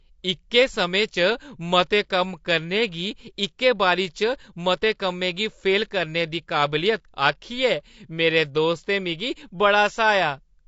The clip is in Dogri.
इक्कै समें च मते कम्म करने गी इक्कै बारी च मते कम्में गी फेल करने दी काबलियत आखियै मेरे दोस्तै मिगी बड़ा स्हाया ।